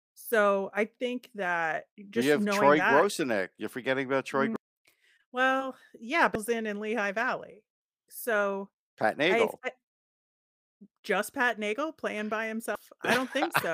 So I think that And you have knowing Troy that, Grosenick. You're forgetting about Troy hmm well, yeah, but fills in in Lehigh Valley? So Pat Nagle. I, I, just Pat Nagle playing by himself? I don't think